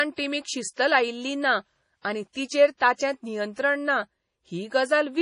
टीमीक शिस्त लयिल्ली ना आनी तिचेर ताचें नियंत्रण ना ही गजाल